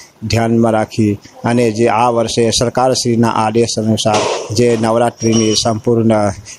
ધ્યાનમાં રાખી અને જે આ વર્ષે સરકારશ્રીના આદેશ અનુસાર જે નવરાત્રિની સંપૂર્ણ